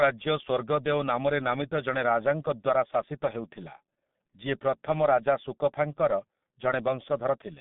ରାଜ୍ୟ ସ୍ୱର୍ଗଦେଓ ନାମରେ ନାମିତ ଜଣେ ରାଜାଙ୍କଦ୍ୱାରା ଶାସିତ ହେଉଥିଲା ଯିଏ ପ୍ରଥମ ରାଜା ସୁକଫାଙ୍କର ଜଣେ ବଂଶଧର ଥିଲେ